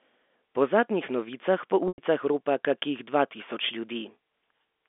Po zadnjih novicah po ulicah ropa kakih dva tisoč ljudi.